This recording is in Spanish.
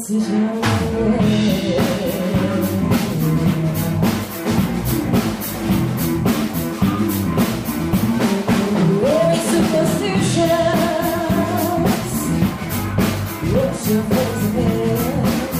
decision.